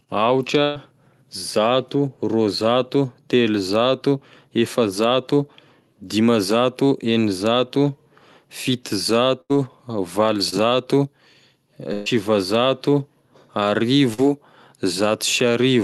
Aotra, zato, roazato, telozato, efazato, dimazato, enizato, fitozato, valozato, sivazato, da arivo, zato sy arivo.